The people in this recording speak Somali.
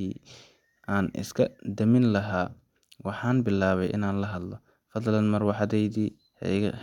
aan iska damin lahaa, waxaan bilaabay inaan la hadlo: Fadlan marwaxadeyda,